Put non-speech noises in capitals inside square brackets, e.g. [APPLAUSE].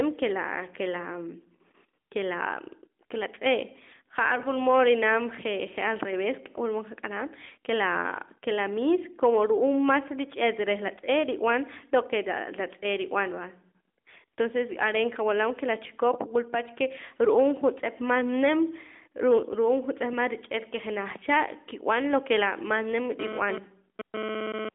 nim ke la [HESITATION] la tz'e' ja'ar wulmood ri'nam je' al revés wulmood qaq'aram ke la ke la miis como ru'uum mas rich'eet reh la tz'e' rib'an lo ke la tz'e' rib'an va tonces are' qawilam ke la chikop wulpach ke ru'uum juntz'ep mas nim ru'uum juntz'ep mas rich'eet ke jenaj cha kib'an lo ke la mas nim rib'an